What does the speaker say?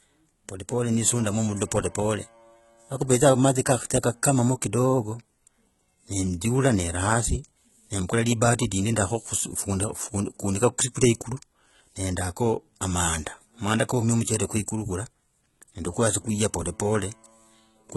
Polepole nesundama mulaa polepole, nikuvedzaa madzi kakachaga kukamamo kidogo nenjiula neraa hasi, nembukula libati lindi, ndaho fundika kusifuria ikulu nendako a manda- manda koomye muchele kwa kuhigulu kulya, nende kwa hasi kuye polepole,